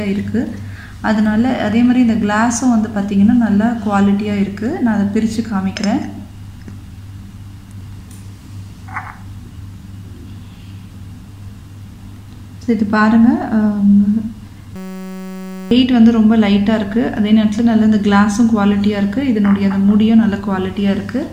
இருக்குது அதனால அதே மாதிரி இந்த கிளாஸும் வந்து பார்த்திங்கன்னா நல்லா குவாலிட்டியாக இருக்குது நான் அதை பிரித்து காமிக்கிறேன் இது பாருங்கள் வெயிட் வந்து ரொம்ப லைட்டாக இருக்குது அதே நேரத்தில் நல்ல இந்த கிளாஸும் குவாலிட்டியாக இருக்குது இதனுடைய அந்த முடியும் நல்ல குவாலிட்டியாக இருக்குது